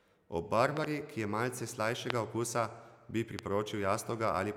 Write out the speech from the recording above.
Ob barbari, ki je malce slajšega okusa, bi priporočil jastoga ali